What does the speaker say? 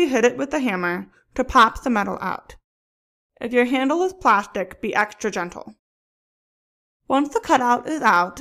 hit it with the hammer to pop the metal out. If your handle is plastic, be extra gentle. Once the cutout is out,